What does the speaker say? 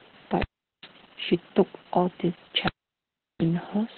but she took all these her